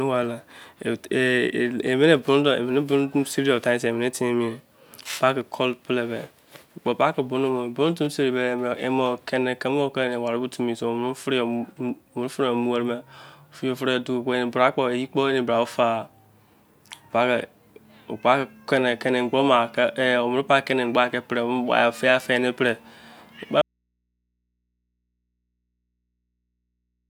mene bu- nu tmi seri do sei mene feime. pa- ke bu- nn me. bu- nu- fimi sarife. pa- ke call pe- le-de. bu- nu- timi serivdo em keme ware fimi weme. ye mo ani bra ma fa, pa- ke ke- ne gbo ke pre- eh gba